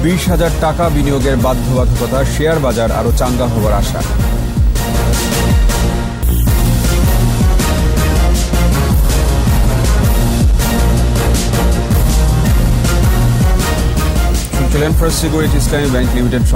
বিশ হাজার টাকা বিনিয়োগের বাধ্যবাধকতা শেয়ার বাজার আরও চাঙ্গা হওয়ার আশা শুনছিলেন first security Islami bank limited